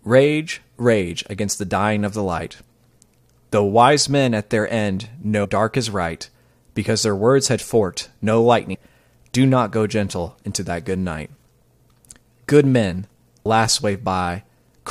Rage, rage against the dying of the light. Though wise men at their end know dark is right, because their words had forked no lightning do not go gentle into that good night. Good men, last wave by,